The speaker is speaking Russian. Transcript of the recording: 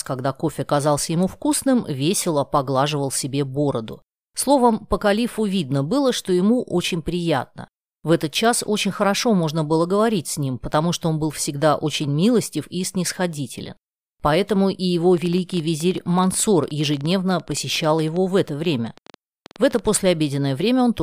когда кофе казался ему вкусным, весело поглаживал себе бороду. Словом, по калифу видно было, что ему очень приятно. В этот час очень хорошо можно было говорить с ним, потому что он был всегда очень милостив и снисходителен. Поэтому и его великий визирь Мансур ежедневно посещал его в это время. В это послеобеденное время он